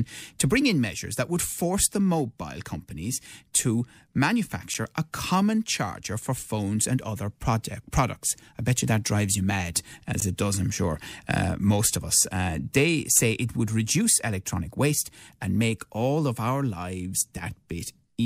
to bring in measures that would force the mobile companies to manufacture a common charger for phones and other product, products. I bet you that drives you mad, as it does, I'm sure, uh, most of us. Uh, they say it would reduce electronic waste and make all of our lives that bit